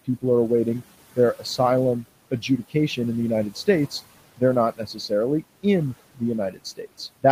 people are awaiting their asylum adjudication in the United States, they're not necessarily in the United States.